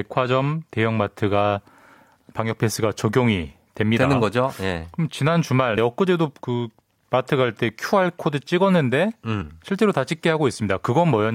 백화점, 대형마트가 방역 패스가 적용이 됩니다. 되는 거죠. 네. 그럼 지난 주말 내 엊그제도 그 마트 갈 때 QR 코드 찍었는데 음. 실제로 다 찍게 하고 있습니다. 그건